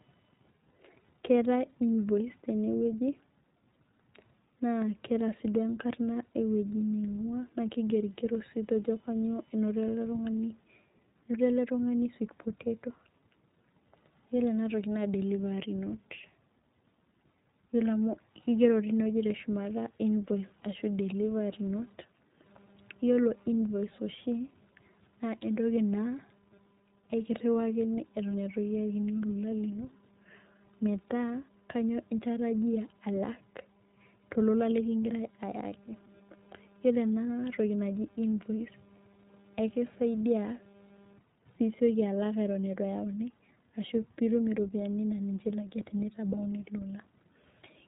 Ketaai invoice teneweji naa ketaa sii duo enkarna eweji ning'ua naa kigeri gero sii duo ajo kainyoo enoti ele tung'ani. Enoto ele tung'ani sweet potato . Iyiolo ena toki naa delivary note . Iyiolo amu kigero tineweji invoice ashu delivary note . Iyiolo invoice oshi naa entoki naa ekirawaki eton eitu itum olola lino meeta kainyoo intarajia alak tolola likigirae ayakim iyiolo ena toki naji invoice ekisaidia pii isioki alak eton eitu eyauni ashu pitum iropiani naa ninche ilak tenitabauni ilo ola.